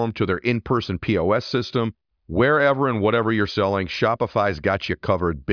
to their in person POS system. Wherever and whatever you're selling, Shopify's got you covered